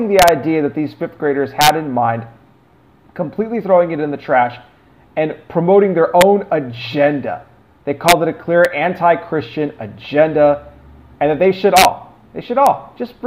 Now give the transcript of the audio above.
the idea that these fifth graders had in mind, completely throwing it in the trash, and promoting their own agenda. They called it a clear anti Christian agenda, and that they should all, they should all just